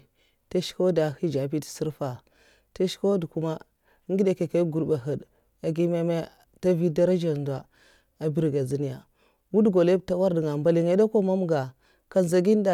ntè shkèw auda a hijapèta zhurfahad ntè shkèw auda kuma. ngidè nkèykya ah gurba nhad èghi ma ma ntè mvi daraja nda mbirganjunya wudgwalihiba ntè nwuradanga mbalingè dè kwa mamga kyè nzhè ginnè ndèy